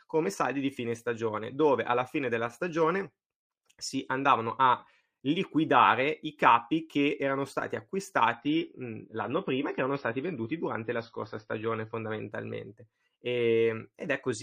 come saldi di fine stagione, dove alla fine della stagione si andavano a liquidare i capi che erano stati acquistati mh, l'anno prima e che erano stati venduti durante la scorsa stagione fondamentalmente. E, ehm, ed è così